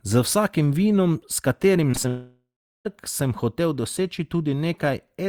Z vsakim vinom, s katerim sem sem hotel doseči tudi nekaj